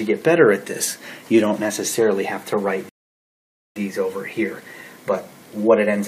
you get better at this, you don't necessarily have to write these over here. But what it ends